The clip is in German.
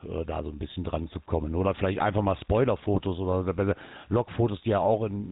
äh, da so ein bisschen dran zu kommen. Oder vielleicht einfach mal Spoiler-Fotos oder Log-Fotos, die ja auch in,